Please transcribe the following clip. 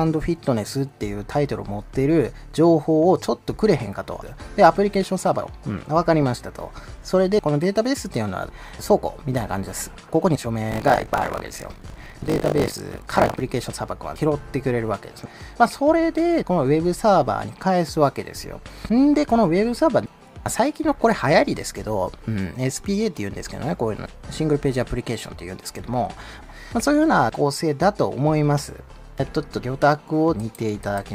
ーフィットネスっていうタイトルを持っている情報をちょっとくれへんかと。で、アプリケーションサーバーを、うん、わかりましたと。それで、このデータベースっていうのは倉庫みたいな感じです。ここに署名がいっぱいあるわけですよ。データベースからアプリケーションサーバーが拾ってくれるわけです。まあ、それで、この Web サーバーに返すわけですよ。んで、このウェブサーバー最近のこれ流行りですけど、うん、SPA って言うんですけどね、こういうの、シングルページアプリケーションって言うんですけども、まあ、そういうような構成だと思います。ちょっと魚拓を見ていただき